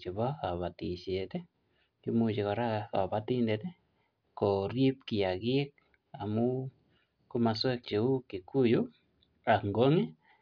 chebo kabatishet imuchi kora kabatindet korip kiyakik amu komoswek cheu Kikuyu ak Ngong'